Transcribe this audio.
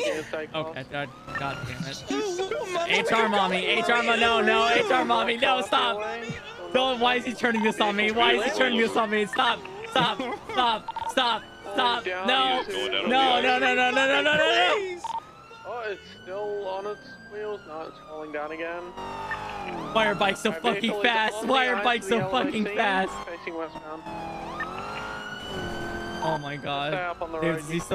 Okay, God, God damn it. Ooh, HR mommy. HR mommy. No, no. HR mommy. No, stop. Don't. Why is he turning this on me? Why is he turning this on me? Stop. Stop. Stop. Stop. Stop. No. No. No. No. No. No. No. No. No its wheels. Now it's falling down again. Why are bikes so fucking fast? Why are bikes so fucking fast? Facing westbound. Oh my god. The is he still